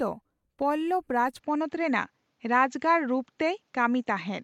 ᱫᱚ ᱯᱚᱞᱞᱚᱵ ᱨᱟᱡᱽᱯᱚᱱᱚᱛ ᱨᱮᱱᱟᱜ ᱨᱟᱡᱜᱟᱲ ᱨᱩᱯ ᱛᱮᱭ ᱠᱟᱹᱢᱤ ᱛᱟᱸᱦᱮᱫ ᱾